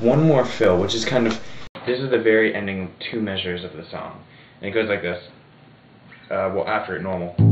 one more fill, which is kind of this is the very ending two measures of the song, and it goes like this. Uh, well, after it normal.